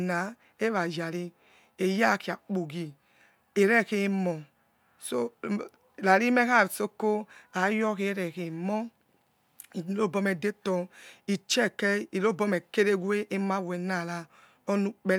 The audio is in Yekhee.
erayare eyakhikpugie erekhaemo so rari mekhasoko hayo kherekhemo irobo medebo checke irobomekerewe emawenara onukpere